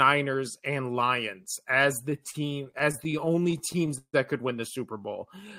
Niners, and Lions as the team, as the only teams that could win the Super Bowl.